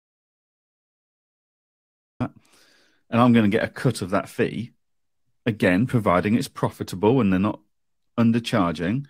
to, that. And I'm going to get a cut of that fee. Again, providing it's profitable and they're not undercharging,